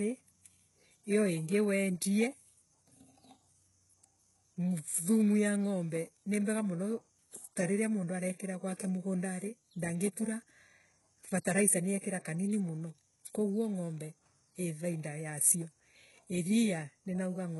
iyo ingi wendie. Thumu ya ngombe ni mbega muno tariria mundu arekera gwake mugundari fertilizer niekira kanini muno. Koguo ngombe ii vaida ya si. Iria ninauga